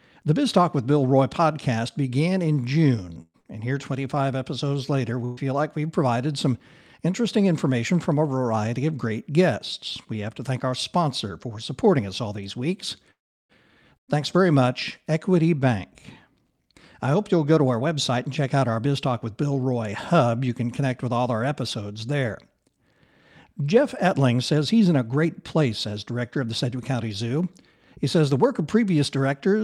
The Biz Talk with Bill Roy podcast began in June, and here 25 episodes later, we feel like we've provided some interesting information from a variety of great guests. We have to thank our sponsor for supporting us all these weeks. Thanks very much, Equity Bank. I hope you'll go to our website and check out our Biz Talk with Bill Roy hub. You can connect with all our episodes there. Jeff Ettling says he's in a great place as director of the Sedgwick County Zoo. He says the work of previous directors